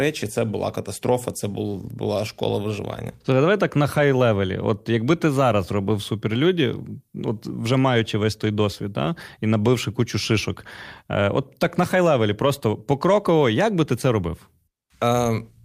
речі, це була катастрофа, це була школа виживання. Давай так на хай левелі. От якби ти зараз робив суперлюді, от вже маючи весь той досвід, да? і набивши кучу шишок, е, от так на хай левелі, просто покроково, як би ти це робив? Е,